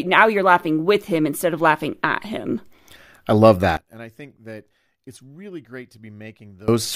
now you're laughing with him instead of laughing at him. I love that. And I think that it's really great to be making those